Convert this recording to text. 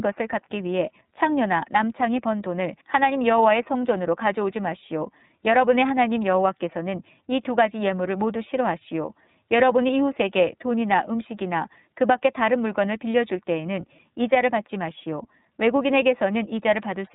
것을 갚기 위해 창녀나 남창이 번 돈을 하나님 여호와의 성전으로 가져오지 마시오. 여러분의 하나님 여호와께서는 이 두 가지 예물을 모두 싫어하시오. 여러분이 이웃에게 돈이나 음식이나 그 밖에 다른 물건을 빌려줄 때에는 이자를 받지 마시오. 외국인에게서는 이자를 받을 수